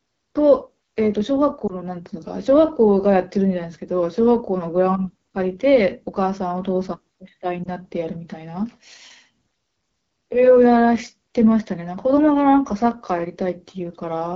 と、えーと、小学校の、なんていうのか、小学校がやってるんじゃないですけど、小学校のグラウンド借りて、お母さん、お父さん、主体になってやるみたいな、それをやらしてましたね。なんか子供がなんかサッカーやりたいって言うから、